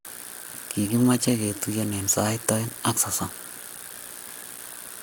Kigimache ketuiye sait aeng ak sosom